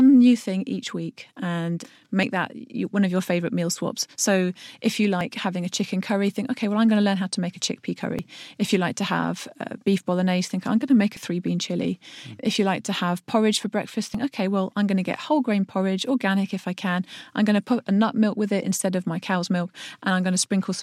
one new thing each week and make that one of your favorite meal swaps. So if you like having a chicken curry, think, okay, well, I'm going to learn how to make a chickpea curry. If you like to have uh, beef bolognese, think, I'm going to make three bean chili. Mm. If you like to have porridge for breakfast, think, okay, well, I'm going to get whole grain porridge, organic if I can. I'm going to put a nut milk with it instead of my cow's milk, and I'm going to sprinkle some